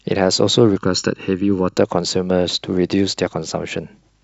it has also requested heavy water consumers to reduce their consumption